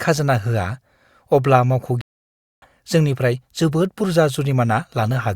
खाजोना होआ, अब्ला मावख'गिरिफ्रा जोंनिफ्राय जोबोद बुरजा जुरिमाना लानो